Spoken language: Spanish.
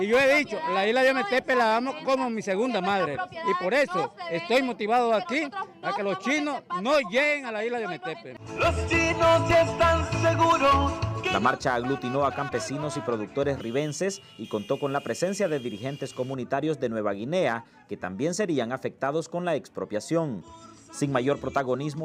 y yo he dicho, la isla de Metepe la amo como mi segunda madre. Y por eso estoy motivado aquí a que los chinos no lleguen a la isla de Metepe. Los chinos ya están seguros. La marcha aglutinó a campesinos y productores ribenses y contó con la presencia de dirigentes comunitarios de Nueva Guinea, que también serían afectados con la expropiación. Sin mayor protagonismo